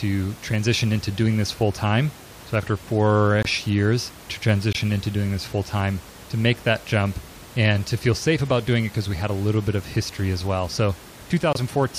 to transition into doing this full time. So after four ish years, to transition into doing this full time, to make that jump and to feel safe about doing it because we had a little bit of history as well. So 2014